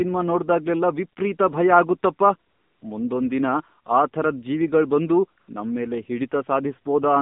cinema ನೋಡ್ದಾಗ್ಲೆಲ್ಲಾ ವಿಪ್ರೀತ ಭಯ ಆಗುತ್ತಪ್ಪ, ಮುಂದೊಂದ್ ದಿನ ಆ ಥರದ್ ಜೀವಿಗಳ್ ಬಂದು ನಮ್ ಮೇಲೆ ಹಿಡಿತ ಸಾಧಿಸ್ಬೋದಾ